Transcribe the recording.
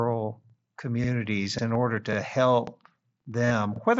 rural communities in order to help them, whether